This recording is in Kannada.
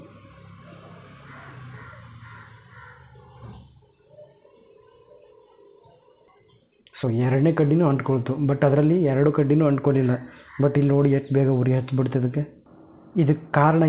ಸೊ ಎರಡನೇ ಕಡ್ಡಿನೂ ಅಂಟ್ಕೊಳ್ತು ಬಟ್ ಅದರಲ್ಲಿ ಎರಡು ಕಡ್ಡಿನೂ ಅಂಟ್ಕೊಳ್ಳಿಲ್ಲ ಬಟ್ ಇಲ್ಲಿ ನೋಡಿ ಎಷ್ಟು ಬೇಗ ಉರಿ ಹಚ್ಚಿಬಿಡ್ತು ಇದಕ್ಕೆ ಇದಕ್ಕೆ ಕಾರಣ